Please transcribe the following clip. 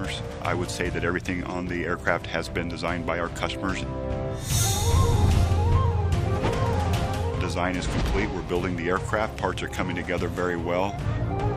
I would say that everything on the aircraft has been designed by our customers. design is complete. We're building the aircraft. Parts are coming together very well.